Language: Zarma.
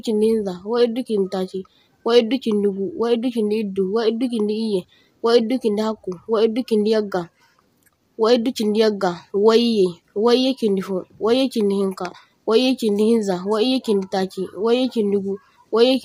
chindi hinza, wai iddu chindi tachi, wai iddu chindi gu, wai iddu chindi iddu, wai iddu chindi iyye, wai iddu chindi hakku, wai iddu chindi yagga, wai iddu chindi yagga, wai iyye, wai iyye chindi fo, wai iyye chindi hinka, wai iyye chindi hinza, wai iyye chindi tachi, wai iyye chindi gu, wai iyye